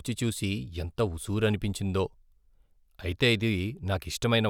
రుచి చూసి ఎంత ఉస్సురనిపించిందో, అయితే ఇది నాకిష్టమైన